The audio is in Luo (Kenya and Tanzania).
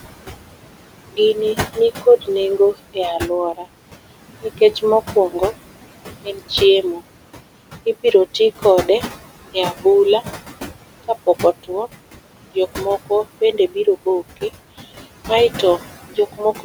gini nikod nengo e alwora nikech mokwongo en chiemo, ibiro ti kode e abula kapok otuwo, jokmoko bende biro boke, aeto jok moko